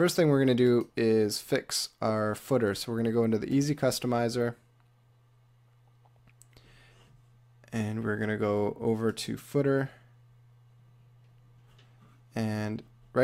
first thing we're going to do is fix our footer. So we're going to go into the Easy Customizer. And we're going to go over to footer. And right